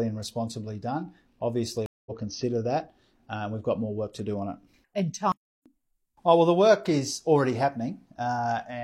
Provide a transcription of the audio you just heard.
and responsibly done, obviously consider that. Uh, we've got more work to do on it. And timing? Oh, well, the work is already happening. Uh, and